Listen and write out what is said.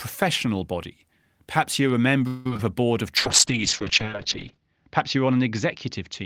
professional body. Perhaps you're a member of a board of trustees for a charity. Perhaps you're on an executive